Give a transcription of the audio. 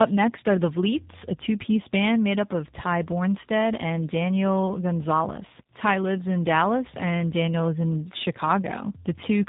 Up next are the Vleets, a two piece band made up of Ty Bornstead and Daniel Gonzalez. Ty lives in Dallas and Daniel is in Chicago. The two